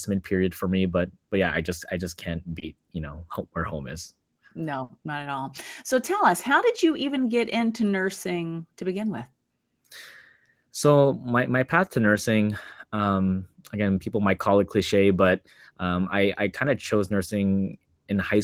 period for me. But but yeah, I just I just can't beat you know where home is. No, not at all. So tell us, how did you even get into nursing to begin with? So my my path to nursing, um, again, people might call it cliche, but um, I I kind of chose nursing in high